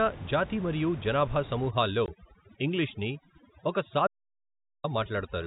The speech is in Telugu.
జాతి మరియు జనాభా సమూహాల్లో ఇంగ్లీష్ని ఒక సాధారణ మాట్లాడతారు.